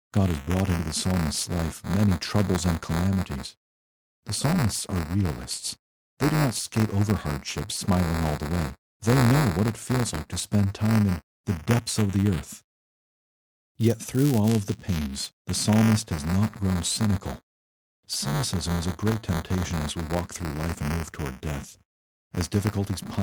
God has brought into the psalmist's life many troubles and calamities. The psalmists are realists. They do not skate over hardships, smiling all the way. They know what it feels like to spend time in the depths of the earth. Yet through all of the pains, the psalmist has not grown cynical. Cynicism is a great temptation as we walk through life and move toward death as difficulties